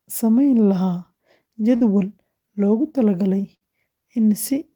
sameyn lahaa jadwal loogu talagalay in si